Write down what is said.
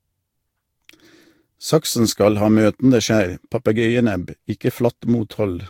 Saksen skal ha møtende skjær - papegøye-nebb - ikke flatt mothold.